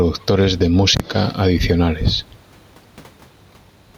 reproductores de música adicionales.